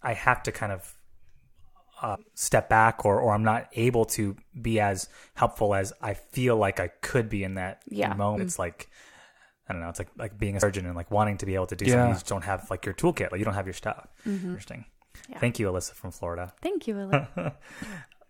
i have to kind of uh, step back or or i'm not able to be as helpful as i feel like i could be in that yeah. moment mm-hmm. it's like I don't know. It's like like being a surgeon and like wanting to be able to do yeah. something. You just don't have like your toolkit. Like you don't have your stuff. Mm-hmm. interesting. Yeah. Thank you, Alyssa from Florida. Thank you, Alyssa.